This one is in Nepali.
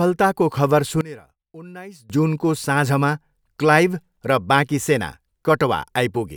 सफलताको खबर सुनेर उन्नाइस जुनको साँझमा क्लाइभ र बाँकी सेना कटवा आइपुगे।